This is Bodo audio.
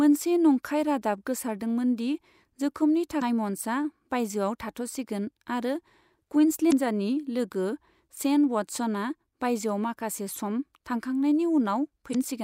मोनसे नंखाय रादाब गोसारदोंमोन दि जोखोमनि साइमन्ड्सआ बायजोआव थाथ'सिगोन आरो कुइन्सलेन्द हानजानि लोगो शेन व'टसना बायजोआव माखासे सम थाखांनायनि उनाव फैफिनसिगोन।